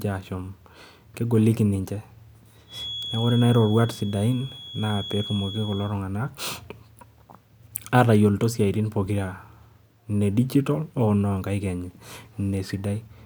kegoliki ninje neeku kisidai